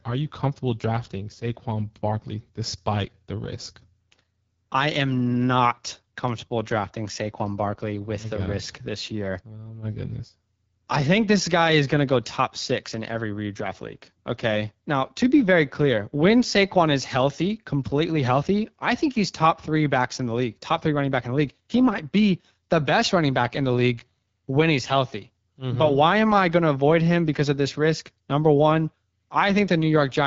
are you comfortable drafting Saquon Barkley despite the risk? I am not comfortable drafting Saquon Barkley with oh the gosh. risk this year. Oh, my goodness. I think this guy is going to go top six in every redraft league. Okay. Now, to be very clear, when Saquon is healthy, completely healthy, I think he's top three backs in the league, top three running back in the league. He might be the best running back in the league when he's healthy. Mm-hmm. But why am I going to avoid him because of this risk? Number one, I think the New York